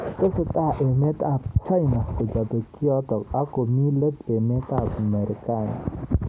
Tesetai emet ab China kochobei kiotok ak komi let emet ab Marekani.